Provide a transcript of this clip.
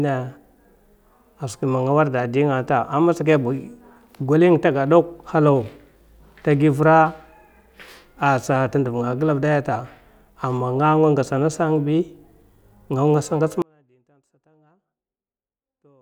a skwi man nga rikda adi nga amatsakiya ab golinga ta gwad dok amatsa te ndav nga a glavday ata, amana ngasa ngatsa ngasa a ngabay nenga